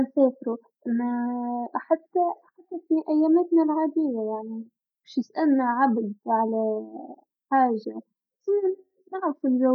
نسافرو ما حتى حتى في أيامتنا العاديه يعني، باش يسألنا عبد على حاجه نعرفو